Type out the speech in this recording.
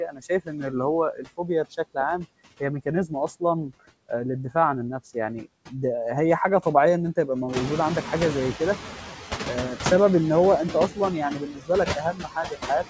انا شايف ان اللي هو الفوبيا بشكل عام هي ميكانيزم اصلا آه، للدفاع عن النفس يعني ده هي حاجه طبيعيه ان انت يبقى موجود عندك حاجه زي كده آه، بسبب ان هو انت اصلا يعني بالنسبه لك اهم حاجه في حياتك ان